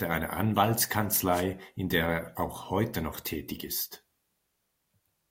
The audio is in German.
eine Anwaltskanzlei, in der er auch heute noch tätig ist.